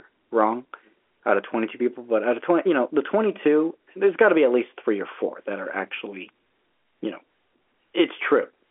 wrong out of 22 people, but out of 20, you know, the 22, there's got to be at least three or four that are actually, you know, it's true